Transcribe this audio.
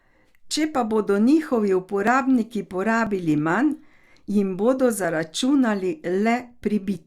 Če pa bodo njihovi uporabniki porabili manj, jim bodo zaračunali le